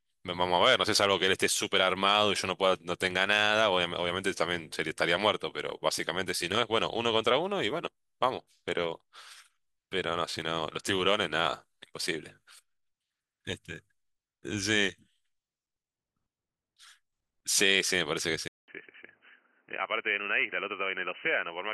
ve- vamos a ver, no sé, salvo que él esté súper armado y yo no pueda, no tenga nada, obvia- obviamente también sería, estaría muerto, pero básicamente si no es, bueno, uno contra uno y bueno, vamos, pero, pero no, si no, los tiburones, nada, imposible. Este, sí, sí, sí, me parece que sí, sí, sí, sí. Eh, aparte en una isla, el otro estaba en el océano, por más